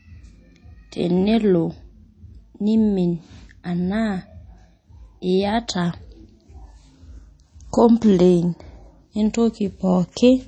tenelo nimin anaa iyata complain entoki pooki